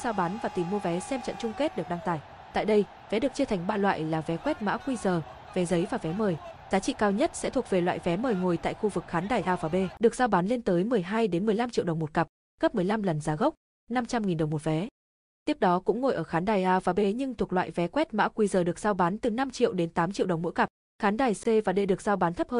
giao bán và tìm mua vé xem trận chung kết được đăng tải. Tại đây, vé được chia thành ba loại là vé quét mã QR, vé giấy và vé mời. Giá trị cao nhất sẽ thuộc về loại vé mời ngồi tại khu vực khán đài A và B, được giao bán lên tới 12 đến 15 triệu đồng một cặp, gấp 15 lần giá gốc, 500.000 đồng một vé tiếp đó cũng ngồi ở khán đài A và B nhưng thuộc loại vé quét mã giờ được giao bán từ 5 triệu đến 8 triệu đồng mỗi cặp. Khán đài C và D được giao bán thấp hơn